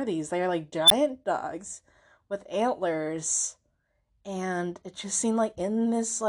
these? They are like giant dogs with antlers. And it just seemed like in this,